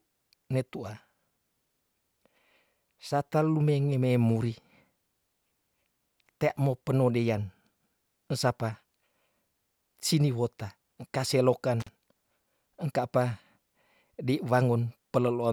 netua sata lumenge memuri tea mo penolian sapa sini wota engka selokan engkapa diwangun pelelonta